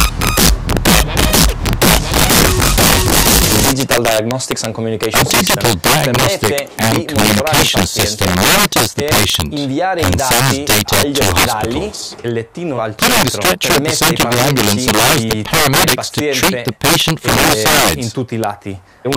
Digital a digital diagnostic and communication system monitors the patient and sends data to hospitals. Putting the stretcher at the center of the ambulance allows the paramedics to treat the patient from all eh, sides.